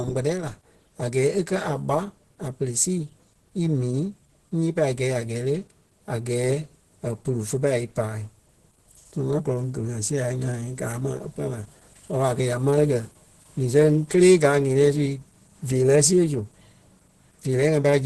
kpɛtɛ la a gɛɛ é kɛ̀ a ɓá a pere sii í mii nyii pâi gɛɛ a gɛɛ lé, a gɛɛ pulu fe pâi í páa. So ŋa gɔlɔŋ kili-ŋa sia ŋai gáa ma e pîlaŋ la or a kɛ̀ ya ḿare kɛ̀ mii sɛŋ kélee gaa ɣeniɛ sui veerɛ siɣe zu. Veerɛ ŋa pài